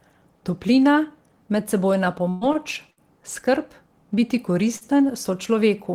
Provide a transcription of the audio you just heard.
Toplina, medsebojna pomoč, skrb, biti koristen sočloveku